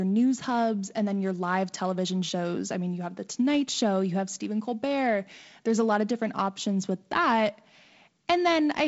news hubs and then your live television shows. I mean, you have the Tonight Show, you have Stephen Colbert. There's a lot of different options with that. And then I